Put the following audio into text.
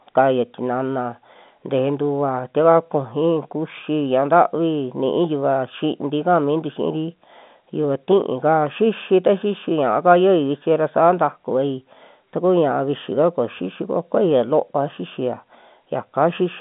kaya tinana teje ntuva tieka kujui kuxi ñaa ntavi, nii yuva xinti kaa mintu xi'iri, yuva ti'í'ka, xixi ta xii ñaa ka yioi vichi ra saa ntakuvai taku ñaa vixi ka ko xixi kuai loo va xixia yaka xixintu,